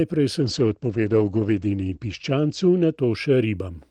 Najprej sem se odpovedal govedini in piščancu, nato še ribam.